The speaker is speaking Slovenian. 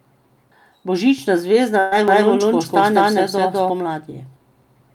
Božična zvezda naj v lončku ostane vse do spomladi.